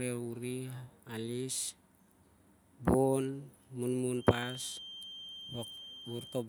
an bon, munmun pas, wur toh